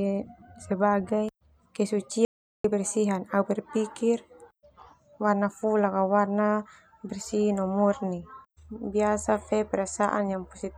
sebagai kesucian kebersihan. Au berpikir warna fulak ah warna bersih no murni biasa fe perasaan yang